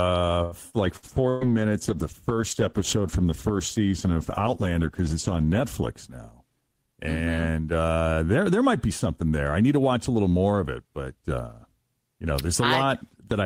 uh, f- like 40 minutes of the first episode from the first season of Outlander because it's on Netflix now. And uh, there, there might be something there. I need to watch a little more of it, but uh, you know, there's a I- lot that I